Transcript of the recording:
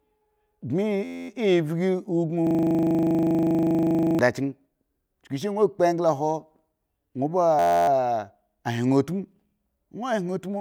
mbi yi evgi ogun ada chen won kpo angla who woh ba hwen utmu